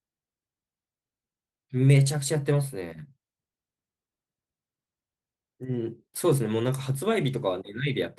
めちゃくちゃやってますね。うん、そうですね。もうなんか発売日とかは寝ないでやって